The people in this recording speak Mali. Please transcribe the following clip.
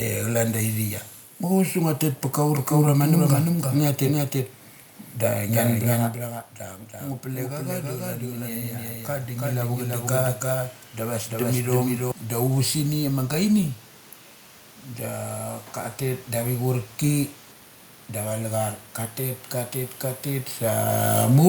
calanda ithikia muchus do ngua tet pa kaurki ura ma numga ngia tet da ngian cha da. Dangu plech acha de calan munia la ka da ngilu ava cha dung ga da da avasdum ithom da auresini ama gainin dak kalet da avuchurki da avalachur. Ka tet, ka tet, ka tet sa muchus